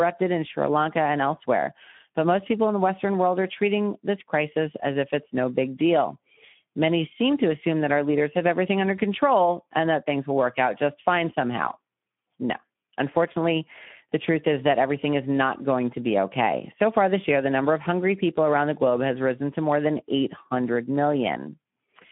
erupted in Sri Lanka and elsewhere. But most people in the Western world are treating this crisis as if it's no big deal. Many seem to assume that our leaders have everything under control and that things will work out just fine somehow. No. Unfortunately, the truth is that everything is not going to be okay. So far this year, the number of hungry people around the globe has risen to more than 800 million.